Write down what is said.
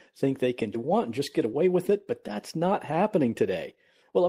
think they can want and just get away with it, but that's not happening today. Well, it